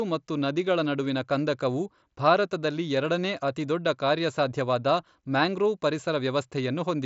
ಮತ್ತು ನದಿಗಳ ನಡುವಿನ ಕಂದಕವು ಭಾರತದಲ್ಲಿ ಎರಡನೇ ಅತಿದೊಡ್ಡ ಕಾರ್ಯಸಾಧ್ಯವಾದ ಮ್ಯಾಂಗ್ರೋವ್ ಪರಿಸರ ವ್ಯವಸ್ಥೆಯನ್ನು